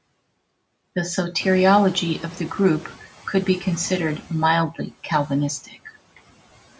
The soteriology of the group could be considered mildly Calvinistic.